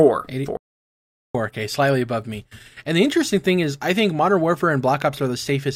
four, 80, four. 84k, slightly above me. And the interesting thing is, I think Modern Warfare and Black Ops are the safest